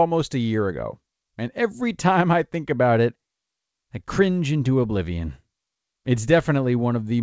almost a year ago, and every time I think about it, I cringe into oblivion. It's definitely one of the